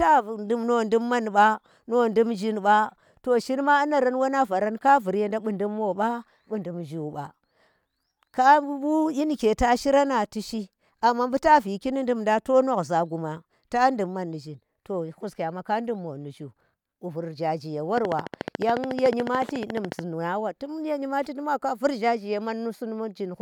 buta dum no dum man ba no dum zhin ɓa to cinma a naran wanan varan ka vur yenda bu dum mo ba bu dum zhu ka bu kyi nike ta shiranang ti shi amma bu ta viki ndi dumdan to nghozha guma ta dum man ni zhun to huskya ma ka dun mo ni zhu wu vur ghaajiye worwa yan ye nyimalti num zin hawa. tumye nyimal ti tum waka vur ghaaji ye man nusu ni zhin